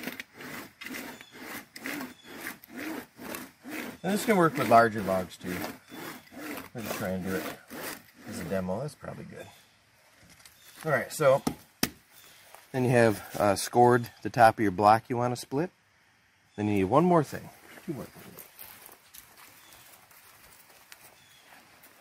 And this can work with larger logs too. We'll just try and do it as a demo. That's probably good. All right, so then you have uh, scored the top of your block you want to split. Then you need one more thing. Two more things.